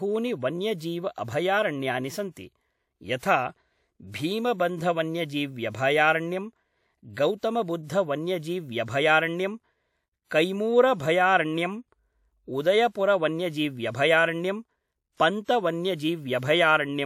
बहूनि वन्यजीव अभयारण्यानि सन्ति, यथा भीमबन्धवन्यजीव्यभयारण्यम्, गौतमबुद्धवन्यजीव्यभयारण्यम्, कैमूरभयारण्यम्, उदयपुरवन्यजीव्यभयारण्यम्, पंतवन्यजीव्यभयारण्यम्